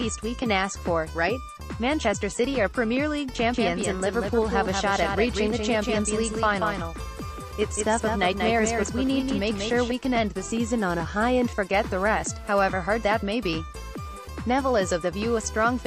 least we can ask for, right? Manchester City are Premier League champions and Liverpool have a shot at reaching the Champions League final. It's stuff of nightmares but we need to make sure we can end the season on a high and forget the rest, however hard that may be. Neville is of the view a strong